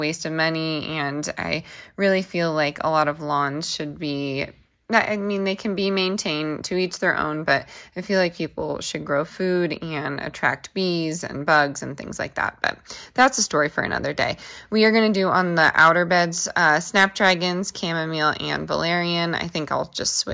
waste of money, and I really feel like a lot of lawns should be I mean, they can be maintained to each their own, but I feel like people should grow food and attract bees and bugs and things like that. But that's a story for another day. We are going to do on the outer beds uh, snapdragons, chamomile, and valerian. I think I'll just